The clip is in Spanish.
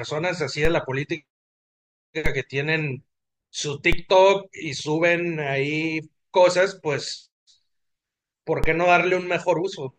personas así de la política que tienen su TikTok y suben ahí cosas, pues, ¿por qué no darle un mejor uso?